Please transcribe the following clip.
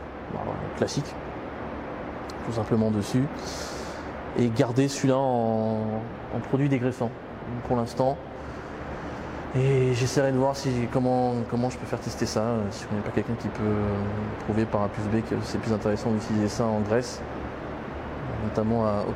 classique, tout simplement dessus et garder celui-là en, produit dégraissant pour l'instant. Et j'essaierai de voir si, comment, comment je peux faire tester ça, euh, si on n'est pas quelqu'un qui peut euh, prouver par A plus B que c'est plus intéressant d'utiliser ça en graisse, notamment à haute